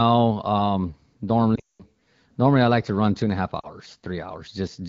no. Um, normally, normally I like to run two and a half hours, three hours, just